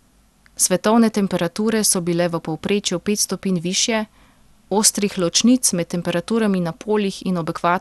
Svetovne temperature so bile v povprečju pet stopinj višje, ostrih ločnic med temperaturami na polih in ob